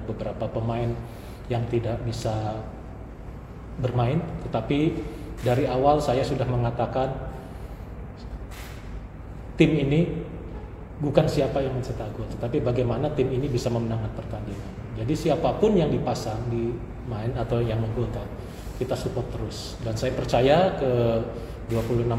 beberapa pemain yang tidak bisa bermain, tetapi dari awal saya sudah mengatakan tim ini bukan siapa yang mencetak gol, tetapi bagaimana tim ini bisa memenangkan pertandingan. Jadi siapapun yang dipasang di main atau yang menggolkan, kita support terus. Dan saya percaya ke 26